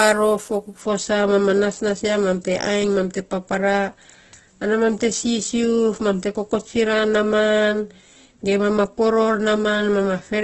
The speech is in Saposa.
faarof fo sa mam ma nasnas ya, ana mam te ainy mam te papara ana mam te sisiuf mam te kokotsira naaman.